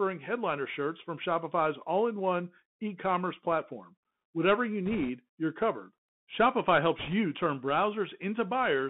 headliner shirts from Shopify's all in one e commerce platform. Whatever you need, you're covered. Shopify helps you turn browsers into buyers